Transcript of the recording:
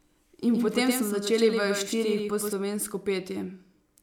In potem smo začeli v štirih po slovensko peti.